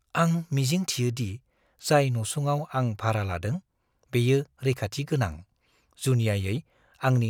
आं मिजिं थियो दि जाय नसुङाव आं भारा लादों, बेयो रैखाथि गोनां, जुनियायै आंनि